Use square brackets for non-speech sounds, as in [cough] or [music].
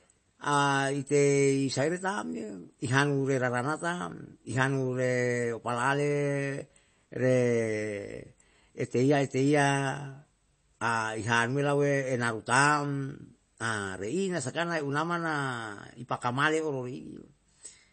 aitei saire tam yo, ihanu rerarana tam, i hanu re kualale re eteiya eteiya ai hamela we enaru tam, [hesitation] reina sakana unama na ipakamale oro roiye,